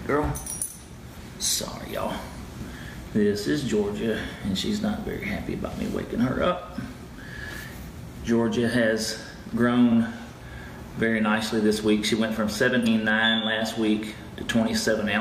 girl. Sorry, y'all. This is Georgia, and she's not very happy about me waking her up. Georgia has grown very nicely this week. She went from 17.9 last week to 27